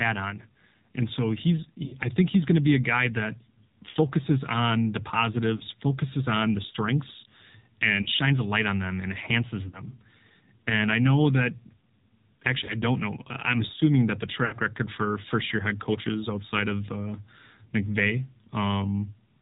hat on. And so he's, he, I think he's going to be a guy that focuses on the positives, focuses on the strengths, and shines a light on them and enhances them. And I know that actually, don't know. I'm assuming that the track record for first year head coaches outside of uh, McVay um,